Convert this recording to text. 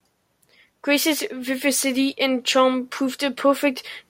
Grace's vivacity and charm proved a perfect